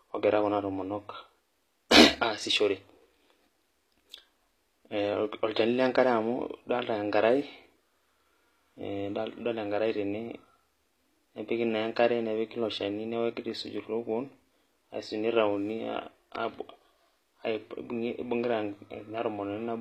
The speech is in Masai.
ogira lunabtomonok aaisishore ,olchani lenkare ele amu idol enkaraetene nepiki naa enkare nepiki iloshani neaku kegirai aisuj kulo kuon asi nitauni apuo ibungita enatomononi nabo